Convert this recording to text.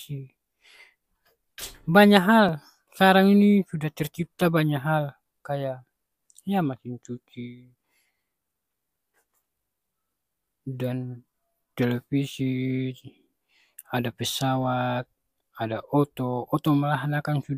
Banya hal skarang ini sudah tercipta banya hal. Kaya ya masin cuci, dan televisi, ada pesawat, ada oto, oto malahan akang